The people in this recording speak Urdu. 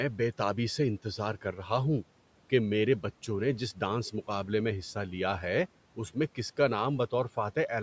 میں بے تابی سے انتظار کر رہا ہوں کہ میرے بچوں نے جس ڈانس مقابلے میں حصہ لیا ہے اس میں کس کا نام بطور فاتح